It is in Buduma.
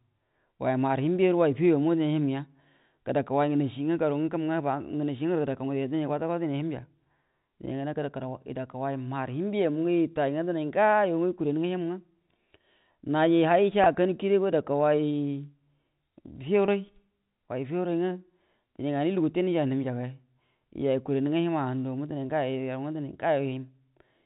way mahar hiembə rə way fəyaw yuo mu donay hiemgəa, gəda kau way nganacie garu ngwə kəm ngwə ngncie ngol gəda kau gəde kwata kwata you dənau hiemja, yəda ka way mahar hiembe yo mu ngwə yu yətay ngwə denau guwo yəkure nə ngə hiem ngwə naji hay sa akanu kiyi ral go yəda kaw way fəyaw ray, way fəyaw ray ngwə nganay lugu gəte nəjay nhəmja jaga, yəjay yə kure nəgwə həm handu mu ngwə dənay ngawo həm,